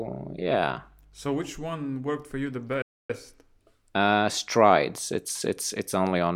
yeah. So which one worked for you the best? Uh, Strides. It's it's it's only on